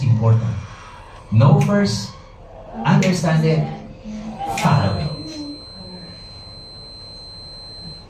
important. Know first, understand it, follow it.